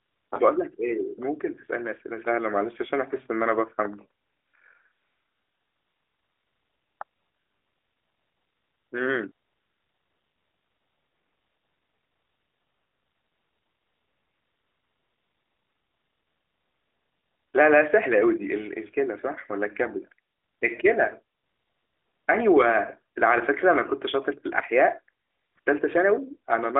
بقول لك ايه ممكن تسألني أسئلة سهلة معلش عشان احس ان انا بفهم امم لا لا سهلة قوي دي ال- الكلى صح ولا الكبد الكلى ايوه لا على فكرة انا كنت شاطر في الاحياء في ثالثة ثانوي انا